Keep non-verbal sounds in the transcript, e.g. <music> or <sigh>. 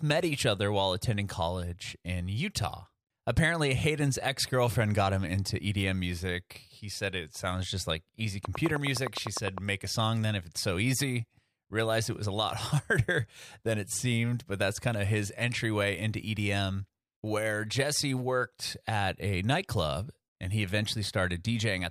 met each other while attending college in Utah. Apparently, Hayden's ex girlfriend got him into EDM music. He said it sounds just like easy computer music. She said, Make a song then if it's so easy realized it was a lot <laughs> harder than it seemed, but that's kind of his entryway into EDM, where Jesse worked at a nightclub and he eventually started DJing at